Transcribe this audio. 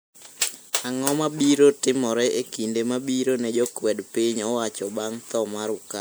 Ang'o mabiro timore e kinde mabiro ne jokwed piny owacho bang' 'tho' mar